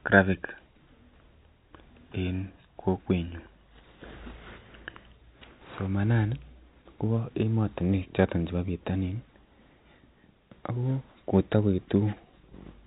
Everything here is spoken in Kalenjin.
graphic en kokwetnyun, somanani kobo emotinwek choton chebo bitonin ih ako kotokoitu